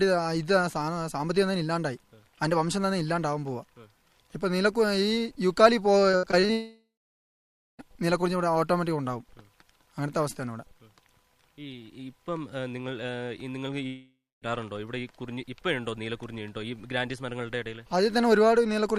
ഇത് സാമ്പത്തികം തന്നെ ഇല്ലാണ്ടായി അതിൻ്റെ വംശം തന്നെ ഇല്ലാണ്ടാവാൻ പോവാ ഇപ്പോൾ നിലക്കു ഈ യുക്കാലി പോ കഴിഞ്ഞ് നിലക്കുറിഞ്ഞ് ഇവിടെ ഓട്ടോമാറ്റിക് ഉണ്ടാവും അങ്ങനത്തെ അവസ്ഥയാണ് ഇവിടെ ഈ ഇപ്പം നിങ്ങൾ നിങ്ങൾക്ക് വരാറുണ്ടോ ഇവിടെ ഈ കുറിഞ്ഞ് ഇപ്പം ഉണ്ടോ നീലക്കുറിഞ്ഞി ഉണ്ടോ ഈ ഗ്രാൻഡീസ് മരങ്ങളുടെ ഇടയിൽ അതിൽ തന്നെ ഒരുപാട് നീലക്കുറിഞ്ഞി